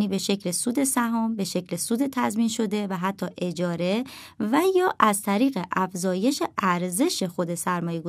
به شکل سود سهام به شکل سود تضمین شده و حتی اجاره و یا از طریق افزایش ارزش خود سرمایه